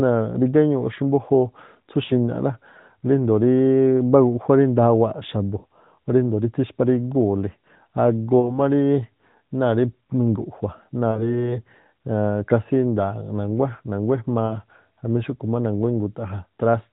náa̱ rigá wéñuuꞌ xmbújo̱o̱ tsú xinaꞌ rá, ríjndoo̱ rí mbáá guꞌjuá rí ndawaa̱ꞌ xabu̱, ríjndoo̱ rí tsíxpárígúu̱le agoo má rí náa̱ mingu̱ꞌjua̱ náa̱ kasí nda̱a̱ꞌ na̱nguá na̱nguá ejmaa jamí xúꞌkhu̱ má na̱nguá ingu̱ta̱ꞌja̱ trástí